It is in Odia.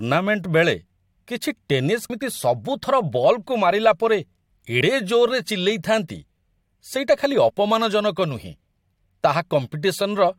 ଟୁର୍ଣ୍ଣାମେଣ୍ଟ ବେଳେ, କିଛି ଟେନିସ୍ ଯେମିତି ସବୁ ଥର ବଲ୍‌କୁ ମାରିଲା ପରେ ଏଡ଼େ ଜୋର୍‌ରେ ଚିଲ୍ଲେଇଥାନ୍ତି ସେଇଟା ଖାଲି ଅପମାନଜନକ ନୁହେଁ, ତାହା କମ୍ପିଟିସନର